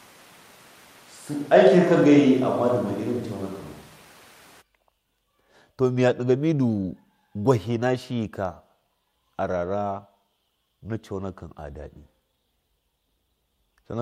su akirka gaiyi amma ndɨ ma iririn coonakɨnu to miya ɗiga midu gwahi na shiyaikaa arar ana coonakin a daɗi